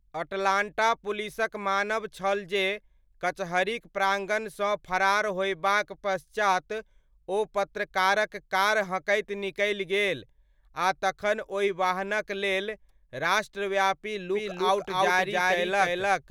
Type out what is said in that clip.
Atlanta पुलिसक मानब छल जे कचहरीक प्राङ्गणसँ फरार होयबाक पश्चात ओ पत्रकारक कार हँकैत निकलि गेल, आ तखन ओहि वाहनक लेल राष्ट्रव्यापी 'लुक आउट' जारी कयलक।